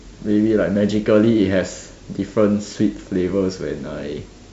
maybe like magically it has different sweet flavours when I